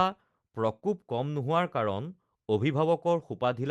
প্ৰকোপ কম নোহোৱাৰ কাৰণ অভিভাৱকৰ সোপাঢিলা